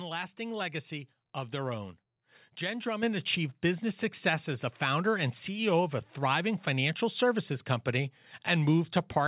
lasting legacy of their own. Jenn Drummond achieved business success as the founder and CEO of a thriving financial services company and moved to Park